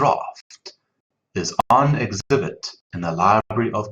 draught" is on exhibit in the Library of